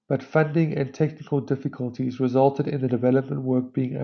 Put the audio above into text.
But funding and technical difficulties resulted in the development work being